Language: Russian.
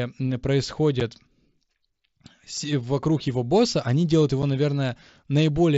происходят вокруг его босса, они делают его, наверное, наиболее